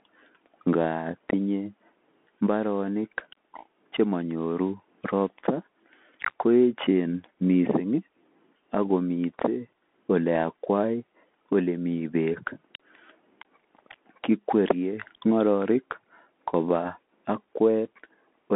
nga tinye mbaronik chemanyoru ropta, koeechen akomite oleakwai olemi beek. Kikwerie ng'ororek koba akwet